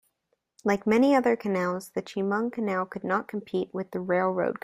Like many other canals, the Chemung Canal could not compete with the railroad